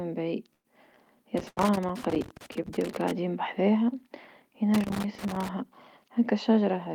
من بعيد، يسمعوها من قريب كي يبدو قاعدين بحذها ينجمو يسمعوها، هاكا شجرة